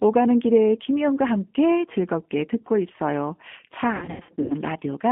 오가는 길에 김희영과 함께 즐겁게 듣고 있어요. 차 안에서 듣는 라디오가